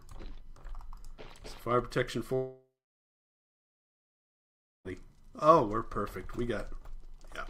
So fire protection 4 Oh, we're perfect. We got